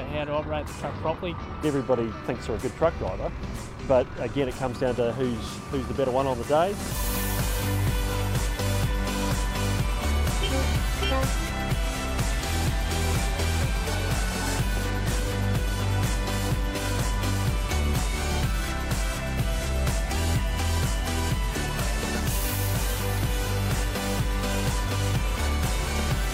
how to operate the truck properly. Everybody thinks they're a good truck driver, but again, it comes down to who's who's the better one on the day.